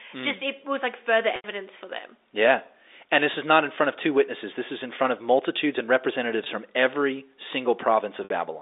mm. just it was like further evidence for them yeah and this is not in front of two witnesses this is in front of multitudes and representatives from every single province of babylon